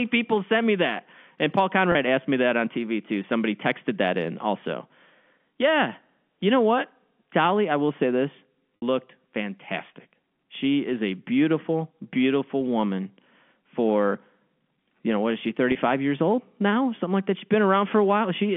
people sent me that. And Paul Konrad asked me that on TV too. Somebody texted that in also. Yeah. You know what? Dolly, I will say this, looked fantastic. She is a beautiful, beautiful woman for you know, what is she 35 years old now? Something like that. She's been around for a while. She